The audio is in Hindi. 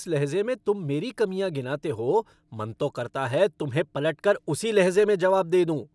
लहज़े में तुम मेरी कमियाँ गिनाते हो, मन तो करता है तुम्हें पलटकर उसी लहज़े में जवाब दे दूँ।